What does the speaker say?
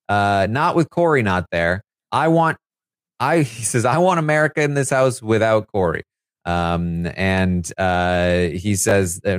Uh, not with Corey not there. I want, I, he says, I want America in this house without Corey. Um, and uh, he says, and